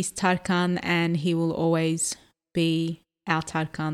Tarkan and he will always be our Tarkan,